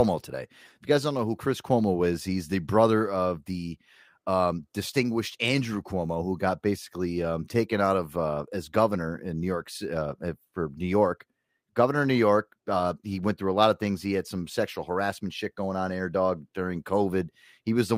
today. If you guys don't know who Chris Cuomo is, he's the brother of the um, distinguished Andrew Cuomo, who got basically um, taken out of uh, as governor in New York uh, for New York governor of New York. Uh, he went through a lot of things. He had some sexual harassment shit going on, Air Dog, during COVID. He was the